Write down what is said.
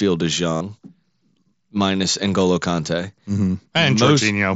is young, minus N'Golo Kanté. Mm-hmm. And most, Jorginho,